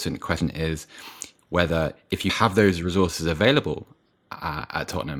question is whether, if you have those resources available uh, at Tottenham